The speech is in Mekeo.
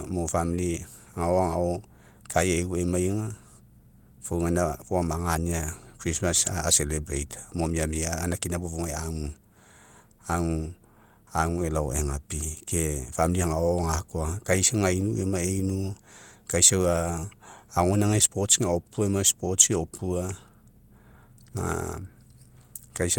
mo agao agao kai eu emai ga fou gaina foamaga ania a mo miamia kina fofouga agu. Agu, agu elao egapi, ke agao gakoa, kaisau gainu eoma, einu, kaisa a agoainaigai gaopua eoma, eopua, a kasiau,